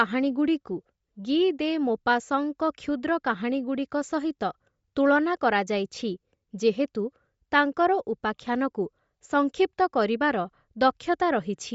କାହାଣୀଗୁଡ଼ିକୁ Guy de ମୋପାସଁଙ୍କ କ୍ଷୁଦ୍ର କାହାଣୀଗୁଡ଼ିକ ସହିତ ତୁଳନା କରାଯାଇଛି ଯେହେତୁ ତାଙ୍କର ଉପାଖ୍ୟାନକୁ ସଂକ୍ଷିପ୍ତ କରିବାର ଦକ୍ଷତା ରହିଛି ।